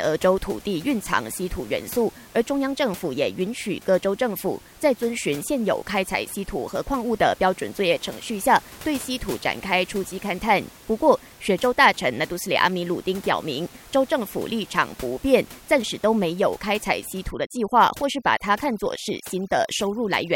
莪州土地蕴藏稀土元素，而中央政府也允许各州政府在遵循现有开采稀土和矿物的标准作业程序下，对稀土展开初期勘探。不过，雪州大臣纳杜斯里阿米鲁丁表明，州政府立场不变，暂时都没有开采稀土的计划，或是把它看作是新的收入来